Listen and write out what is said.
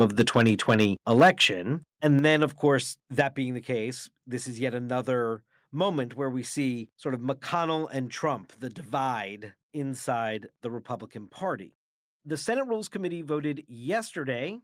of the 2020 election. And then, of course, that being the case, this is yet another moment where we see sort of McConnell and Trump, the divide inside the Republican Party. The Senate Rules Committee voted yesterday